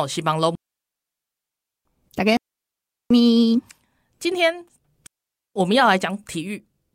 是网络媒大家咪。今天我们要来讲体育，